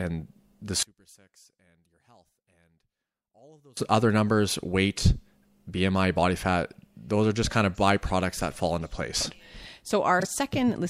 and the super six and your health and all of those other numbers, weight, BMI, body fat, those are just kind of byproducts that fall into place. So, our second